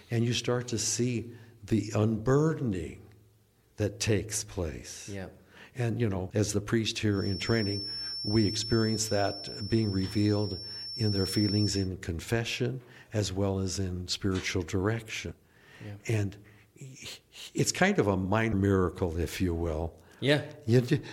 and you start to see the unburdening that takes place. Yeah. And, you know, as the priest here in training, we experience that being revealed in their feelings in confession as well as in spiritual direction. Yeah. And it's kind of a minor miracle, if you will. Yeah. You,